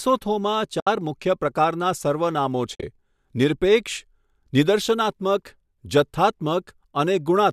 સેસોથોમાં ચાર મુખ્ય પ્રકારના સર્વનામો છે, નિરપેક્ષ, નિદર્શનાત્મક, જથ્થાત્મક અને ગુણાત્મક.